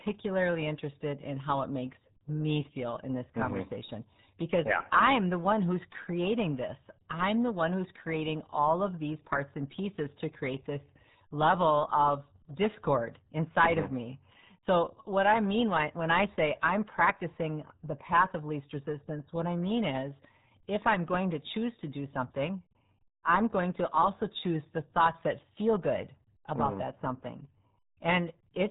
particularly interested in how it makes me feel in this mm-hmm. conversation mm-hmm. because yeah. I'm the one who's creating this. I'm the one who's creating all of these parts and pieces to create this level of discord inside mm-hmm. of me. So, what I mean when I say I'm practicing the path of least resistance, what I mean is if I'm going to choose to do something, I'm going to also choose the thoughts that feel good about mm. that something. And it's